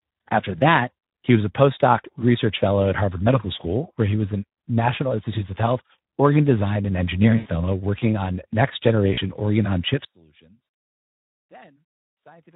After that, he was a postdoc research fellow at Harvard Medical School, where he was an National Institutes of Health Organ Design and Engineering Fellow working on next generation organ on chip solutions. Then, Scientific